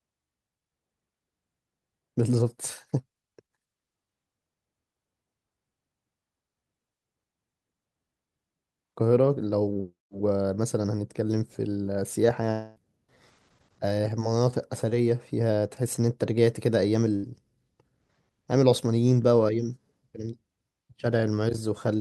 بالظبط القاهرة لو مثلا هنتكلم في السياحة يعني آه، مناطق أثرية فيها تحس إن أنت رجعت كده أيام ال... أيام العثمانيين بقى وأيام شارع المعز وخان